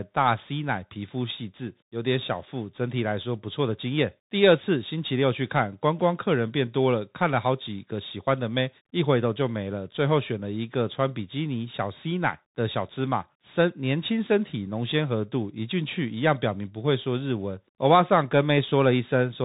大 C 奶，皮肤细致，有点小腹，整体来说不错的经验。第二次星期六去看，观光客人变多了，看了好几个喜欢的妹，一回头就没了。最后选了一个穿比基尼小 C 奶。的小芝麻身年轻身体浓鲜和度一进去一样表明不会说日文，欧巴上跟妹说了一声，说